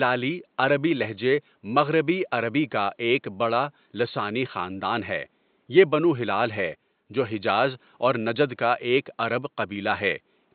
ہلالی عربی لہجے مغربی عربی کا ایک بڑا لسانی خاندان ہیں یہ بنو ہلال ہے جو حجاز اور نجد کا ایک عرب قبیلہ ہے